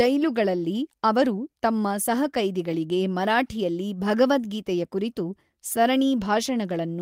ಜೈಲುಗಳಲ್ಲಿ, ಅವರು ತಮ್ಮ ಸಹಕೈದಿಗಳಿಗೆ ಮರಾಠಿಯಲ್ಲಿ ಭಗವದ್ಗೀತೆಯ ಕುರಿತು ಸರಣಿ ಭಾಷಣಗಳನ್ನು